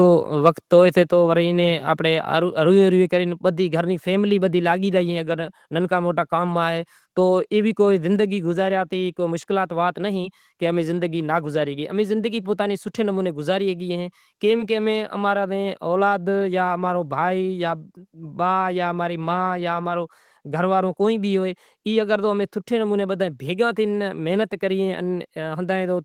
محنت کریئں